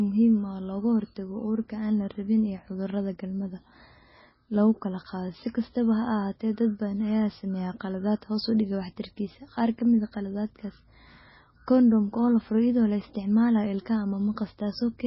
muhiim ah oo looga hortago uurka aan la rabin iyo cudurrada galmada lagu kala qaado. Dad badan ayaa sameeya khaladaad hoos u dhiga waxtarkiisa. Kondhom la furo lana isticmaalayo ilkaha ama maqas, waxay